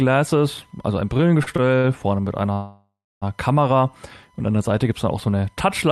Glasses, also ein Brillengestell, vorne mit einer Kamera. Und an der Seite gibt es dann auch so eine Touchleiste,